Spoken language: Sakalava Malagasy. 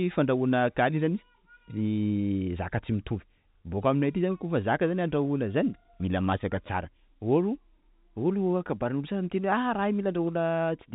fandrahoana kaly io zany ii zaka tsy mitovy, boaka amanay aty zany koafa zaka zany andrahoana zany, mila masaka tsara, or olo a kabaron'olo sasany miteny hoe; ah raha io mila andrahona tsy